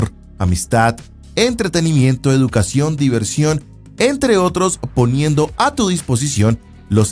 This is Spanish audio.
amistad, entretenimiento, educación, diversión, entre otros, poniendo a tu disposición los